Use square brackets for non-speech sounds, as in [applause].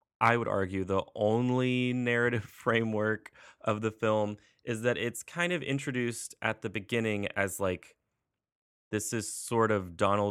I would argue, the only narrative [laughs] framework of the film is that it's kind of introduced at the beginning as like, this is sort of Donald